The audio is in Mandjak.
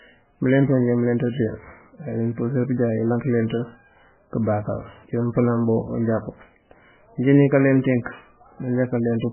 mleenţ manja mëleenţa ţi mampurir pëja, ayëlan këleenţ këbaakërë uci mpënaba unjaku nji nikaleenţ manja këleenţ